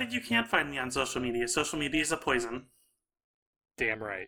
you can't find me on social media. Social media is a poison. Damn right.